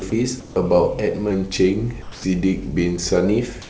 biographies about Edmund Cheng Sidek Bin Saniff